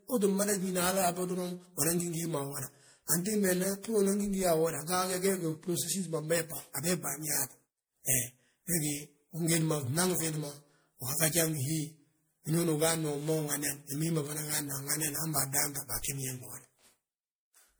Uuti mada ñíni hal habo doroŋ unan gí ngi hi a wili woda. Antimbi he bbúru unan gí ngi hi ma awuda, a bee bayaati, he wee wi ngédima fnaŋi fiindi ma, uga gaji ngi hi, winooni ugaadni umanwi ŋaniyad, wi ma hí ma fana gaadi anŋayadna han baadan to bagí biñaŋ biwoda.